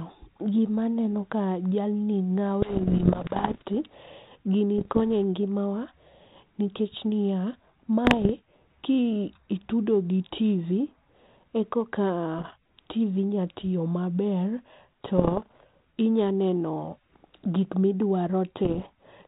gi ma aneno ka jalni ng'awo e wi mabati, gini konyo en ngima wa nikech ni ya, mae ki itudo gi tv e koka tivi nya tiyo ma ber to inya neno gik mi idwaro te.